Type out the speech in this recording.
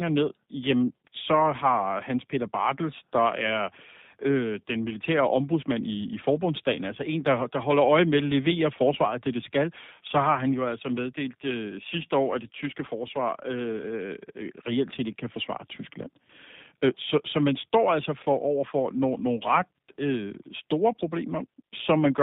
ned, jamen, så har Hans Peter Bartels, der er øh, den militære ombudsmand i, i forbundsdagen, altså en, der, der holder øje med, levere forsvaret det, det skal, så har han jo altså meddelt øh, sidste år, at det tyske forsvar øh, øh, reelt set ikke kan forsvare Tyskland. Øh, så, så man står altså for overfor nogle, nogle ret øh, store problemer, som man gør